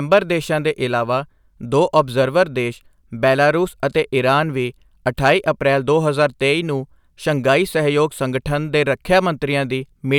member ਦੇਸ਼ਾਂ ਦੇ ਇਲਾਵਾ, ਦੋ ਔਬਜਰਵਰ ਦੇਸ਼ ਬੈਲਾਰੂਸ ਅਤੇ ਈਰਾਨ ਵੀ ਅਠਾਈ ਅਪ੍ਰੈਲ ਦੋ ਹਜ਼ਾਰ ਤੇਈ ਨੂੰ ਸ਼ੰਘਾਈ ਸਹਿਯੋਗ ਸੰਗਠਨ ਦੇ ਰੱਖਿਆ ਮੰਤਰੀਆਂ ਦੀ